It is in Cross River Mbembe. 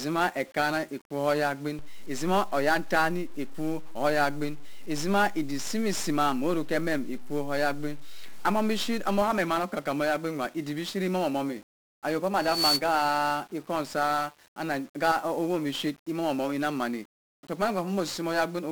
osim ekanna oko ma oyabinn ekama eko ma oyabin otzima oyantani eko ma oyadin, ezim odik simi osi man emen eko ma oyabin aman biphyt mo hawml, komoma ayok adag man gaa k'ohom sa owin bipyit omo-omomi onnang ma a ottokh cha mo si ma oyabink